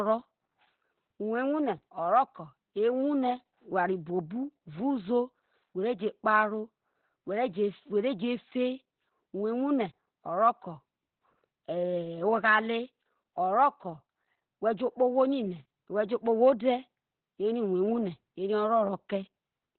oro uwo ewune oro ko ewune eware buobu evao uzo ore je wawe kparo were jefe uwo ewu ne oro ko e e oghale oro ko wi jo okpowo ode eri uwo owune eri oro ro ke